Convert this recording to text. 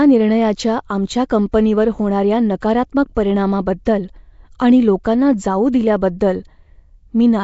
निर्णयाच्या आमच्या कंपनीवर होणाऱ्या नकारात्मक परिणामाबद्दल आणि लोकांना जाऊ दिल्याबद्दल मी